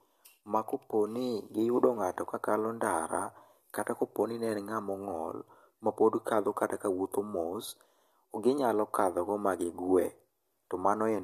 ma koponi giyudo ngato ka kalo ndara kata kaponi ne en nga mongol, mapod kadho kata ka wuotho mos, to ginyalo kadhogo ma gigwe to mano ok